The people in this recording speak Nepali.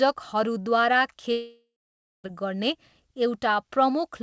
आयोजकहरूद्वारा गर्ने एउटा प्रमुख